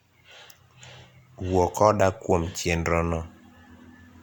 wuo koda kwom chenro no